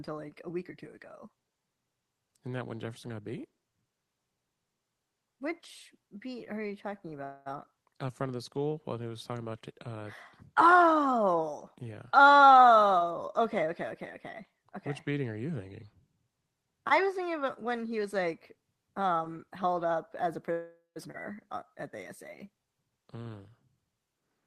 until like a week or two ago. Isn't that when Jefferson got beat? Which beat are you talking about? Out front of the school while he was talking about. Uh... Oh. Yeah. Oh. Okay. Okay. Okay. Okay. Okay. Which beating are you thinking? I was thinking about when he was like um held up as a prisoner uh, at the ASA. Mm.